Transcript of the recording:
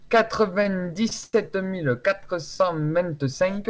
quatre-vingt-dix-sept mille quatre cent vingt-cinq